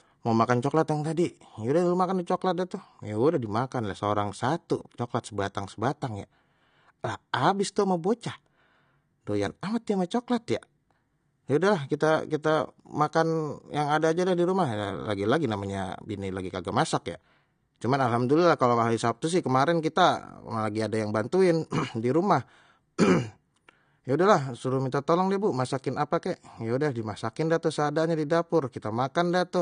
Mau makan coklat yang tadi ayo deh makan coklat dah tuh ya udeh dimakan lah seorang satu coklat sebatang sebatang nih, lha habis tuh ma bocah doyan amat ya ama coklat ya udah lah kita kita makan yang ada aja deh di rumah, ya lagi-lagi namanya ini lagi kagak masak ya cuman alhamdulillah kalau hari sabtu sih kemarin kita lagi ada yang bantuin di rumah ya udahlah suruh minta tolong deh bu masakin apa kek, ya udeh dimasakin dah tu seadanya di dapur kita makan dah tuh